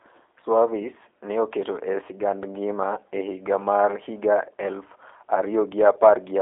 Suavis ne oketo e sigand ngima e higa mar higa elufu ariyo gi apar gi